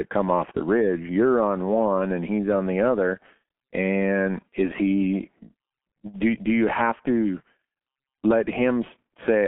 that come off the ridge. You're on one, and he's on the other. And is he? Do do you have to let him say,